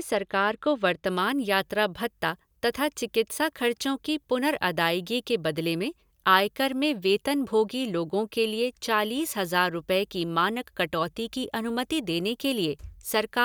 सरकार को वर्तमान यात्रा भत्ता तथा चिकित्सा खर्चों की पुनर्अदायगी के बदले में आयकर में वेतनभोगी लोगों के लिए चालीस हज़ार रुपये की मानक कटौती की अनुमति देने के लिए सरकार